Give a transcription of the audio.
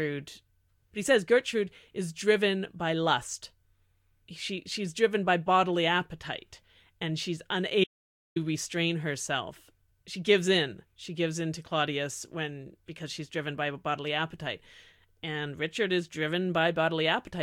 But he says Gertrude is driven by lust. She she's driven by bodily appetite, and she's unable restrain herself she gives in. She gives in to Claudius when because she's driven by bodily appetite. And Richard is driven by bodily appetite